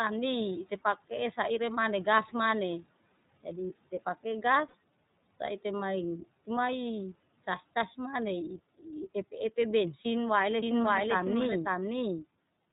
tamni, itepake esaire maneh gas maneh. Jadi tepakei gas saite maeng cumai cas-cas maneh, i epe-epe bensin wae lesin maneh tamni.